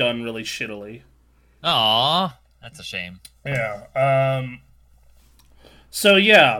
done really shittily. Aw, that's a shame. Yeah. Um. So yeah,